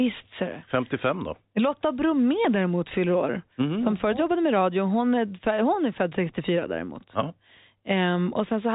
visst ser 55 då. Lotta Bromé däremot fyller år. Mm. Som förut jobbade med radio. Hon är, hon är född 64 däremot. Ah. Um, och sen så